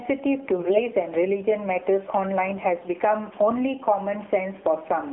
sensitive to race and religion matters online has become only common sense for some